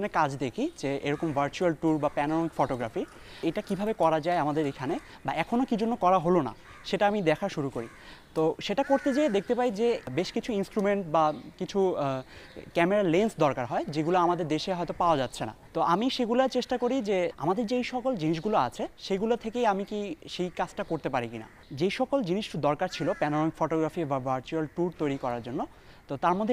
কাজ দেখি যে এরকম ভার্চুয়াল ট্যুর বা প্যানোরামিক ফটোগ্রাফি এটা কিভাবে করা যায় আমাদের এখানে বা এখনও কী জন্য করা হলো না সেটা আমি দেখা শুরু করি তো সেটা করতে যেয়ে দেখতে পাই যে বেশ কিছু ইনস্ট্রুমেন্ট বা কিছু ক্যামেরা লেন্স দরকার হয় যেগুলো আমাদের দেশে হয়তো পাওয়া যাচ্ছে না তো আমি সেগুলো চেষ্টা করি যে আমাদের যেই সকল জিনিসগুলো আছে সেগুলো থেকেই আমি কি সেই কাজটা করতে পারি কিনা যেই সকল জিনিস দরকার ছিল প্যানোরামিক ফটোগ্রাফি বা ভার্চুয়াল ট্যুর তৈরি করার জন্য তো তার মধ্যে